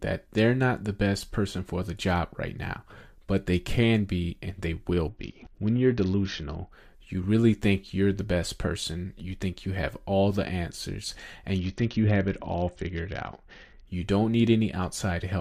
that they're not the best person for the job right now, but they can be and they will be. When you're delusional, you really think you're the best person, you think you have all the answers, and you think you have it all figured out. You don't need any outside